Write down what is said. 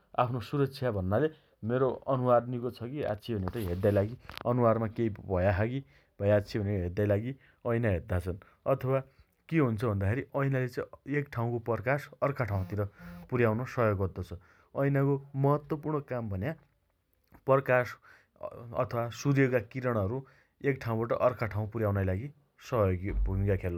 आफ्नो सुरक्षा भन्नाले मेरो अनुहार निको छ की आच्छि भनि हेद्दाइ लागि अनुहारमा केही भया छ की भयाच्छि भनि हेद्दाइ लागि अइना हेद्दा छन् । अथवा के हुन्छ भन्दाखेरी अइनाले चाइ एक ठाउँको प्रकाश अर्का ठाउँतिर पुर्याउन सहयोग अद्दोछ । अइनाको महत्वपूर्ण काम भन्या प्रकाश अँ अथवा सुर्यका किरणहरु एकठाउँबाट अर्का ठाउँ पुर्याउनाइ लागि सहयोगी भूमिका